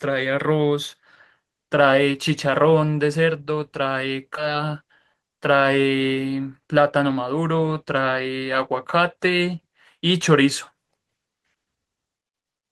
trae arroz, trae chicharrón de cerdo, trae asada, trae plátano maduro, trae aguacate y chorizo.